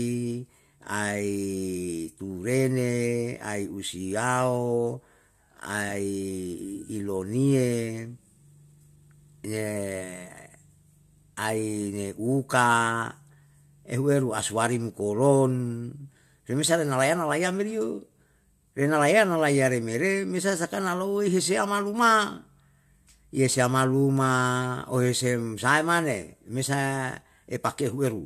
ai tulene, ai usiyao, ai iloniye, ai ne uka, ehuweru asuwari mo kolon, remesa ne layana layam meri yo, rena layana layare mere, mesa sakana louwei hesiyama luma. Yesi amaluma, oesem sae mane, mesa epake heuweru,